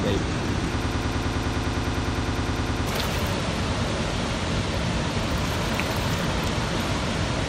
See